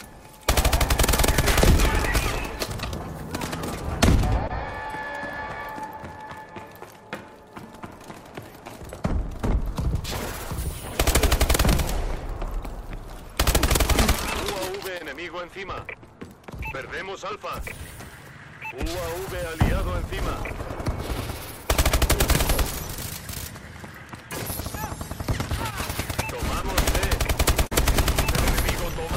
encima. Perdemos Alfa. UAV aliado encima. Tomamos